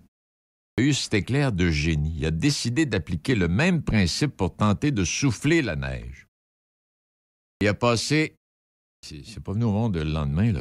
eu cet éclair de génie. Il a décidé d'appliquer le même principe pour tenter de souffler la neige. il a passé, c'est pas venu au monde le lendemain, là.